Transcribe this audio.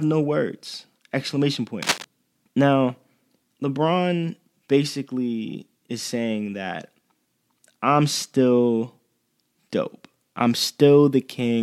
no words. Exclamation point. Now, LeBron basically is saying that I'm still dope. I'm still the king